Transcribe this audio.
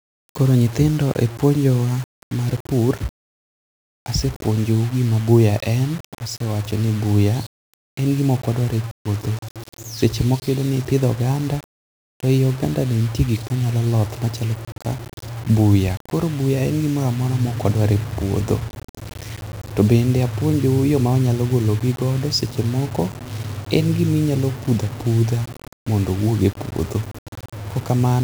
Koro nyithindo e puonjo wa mar pur asepuonjou gima buya en wasewacho ni buya en gima ok wadwar e puodho. Seche moko iyudo nipidho oganda to ei oganda ni ntie gik manyalo loth machalo kaka buya koro buya en gimoramora mokwa dwa e puodho. To bende apuonjou yoo mwanyalo golo gi godo seche moko en gima inyalo pudha pudha mondo owuog e pouodho, kok kamano